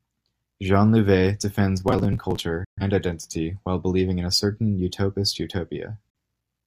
'Jean Louvet defends Walloon culture and identity while believing in a certain utopist utopia'